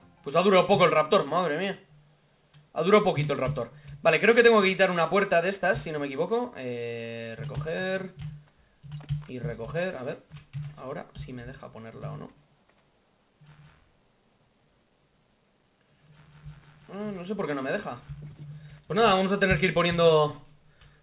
Pues ha durado poco el raptor, madre mía Ha durado poquito el raptor Vale, creo que tengo que quitar una puerta de estas, si no me equivoco eh, Recoger Y recoger, a ver Ahora, si me deja ponerla o no Ah, no sé por qué no me deja. Pues nada, vamos a tener que ir poniendo